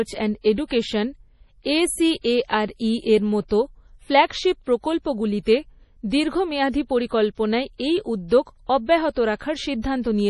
and education এসিএআরইর মতো flagship প্রকল্পগুলিতে দীর্ঘমেয়াদি পরিকল্পনায় এই উদ্যোগ অব্যাহত রাখার সিদ্ধান্ত